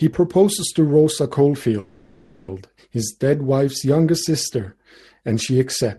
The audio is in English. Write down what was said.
He proposes to Rosa Coldfield, his dead wife's younger sister, and she accepts.